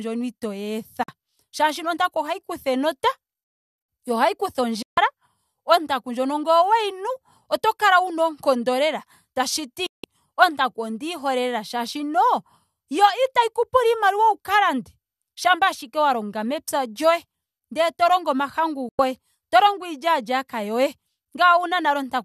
ndjono itoyi etha. Molwaashoka ontaku ohayi kutha enota. yo ohayi kutha ondjala. Ontaku ndjono ngele oweyi nu oto kalawuna oonkondo lela. Tashiti ontaku ondiyi hole lela molwaashoka yo itayi ku pula iimaliwa wu ka. Shampa ashike wa longa mepya lyoye. ndele to longo o mahangu goye. to longo iilyaalyaka yoye ngawo ouna nale ontaku